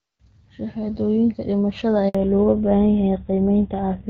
Shahaadooyinka dhimashada ayaa looga baahan yahay qiimeynta